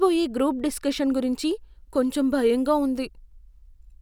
Group discussion గురించి కొంచెం భయంగా ఉంది.